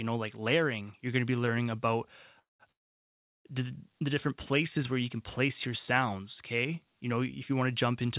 know, like layering. You're going to be learning about the, the different places where you can place your sounds, okay? You know, if you want to jump into